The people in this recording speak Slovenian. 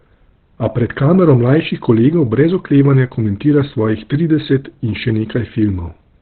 A pred kamero mlajših kolegov brez oklevanja komentira svojih trideset in še nekaj filmov.